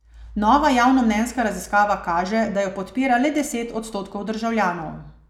Nova javnomnenjska raziskava kaže, da jo podpira le deset odstotkov državljanov.